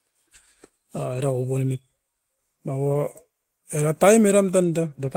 a era uponomit. Mauo era taim eram tan da, da